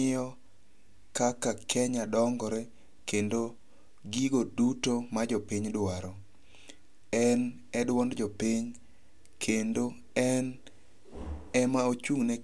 kaka Kenya dongore kendo gigo duto ma jopiny dwaro. En e dwond jopiny kendo en ema ochung' ne